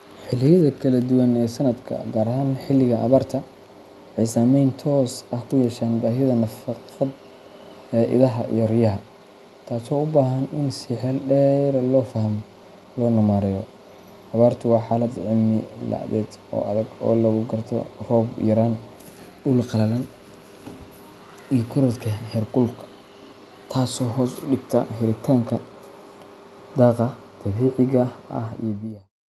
Xilliyada kala duwan ee sanadka, gaar ahaan xilliga abaarta, waxay saameyn toos ah ku yeeshaan baahida nafaqeed ee idaha iyo riyaha, taasoo u baahan in si xeel dheer loo fahmo loona maareeyo. Abaartu waa xaalad cimiladeed oo adag oo lagu garto roob yaraan, dhul qallalan, iyo korodhka heerkulka, taasoo hoos u dhigta helitaanka daaqa dabiiciga ah iyo biyaha.